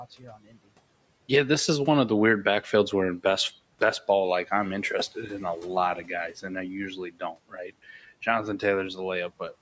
here on Indy? Yeah, this is one of the weird backfields where in best best ball, like I'm interested in a lot of guys, and I usually don't, right? Jonathan Taylor's the layup, but